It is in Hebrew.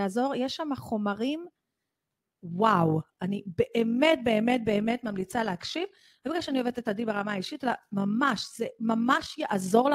שיעזור, יש שם חומרים וואו, אני באמת, באמת, באמת ממליצה להקשיב. ובגלל שאני אוהבת את עדי ברמה האישית, אלא ממש, זה ממש יעזור